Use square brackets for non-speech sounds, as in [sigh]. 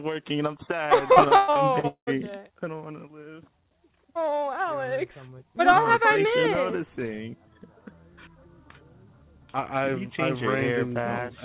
working, and I'm sad. [laughs] Oh, I'm, angry. Okay. I don't want to live. Oh, Alex! Yeah, but have I miss. noticing. I, I've, you in I've your hair And Alex.